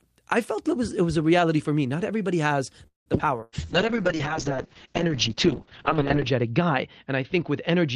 I felt it was it was a reality for me. Not everybody has the power. Not everybody has that energy too. I'm an energetic guy, and I think with energy